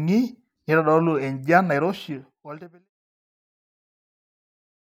neitodolu enjian nairoshi ooltipilit naigiligil.